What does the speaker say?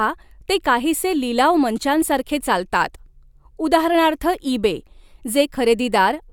ते काहीसे लिलाव मंचांसारखें चालतात, उदाहरणार्थ इबे, जे खरेदीदार